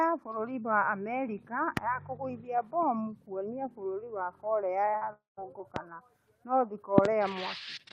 ya bũrũri wa America ya kũgũithia mbomu kwonia bũrũri wa korea ya rũgongo kana North korea mwaki